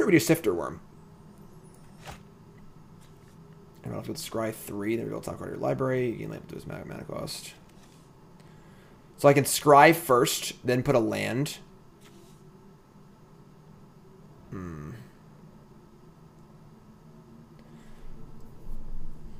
or we do Sifter Wurm? I don't know if it's Scry 3, then we go talk about your library, you can land up to his mana cost. So I can scry first, then put a land. Hmm.